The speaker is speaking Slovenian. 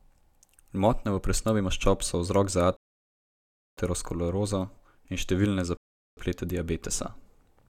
Motnje v presnovi maščob so vzrok za aterosklerozo in številne zaplete diabetesa.